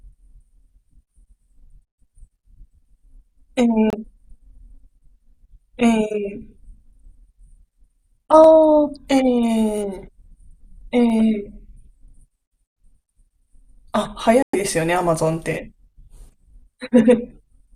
ええええああ、ええええあ、早いですよね、アマゾンって。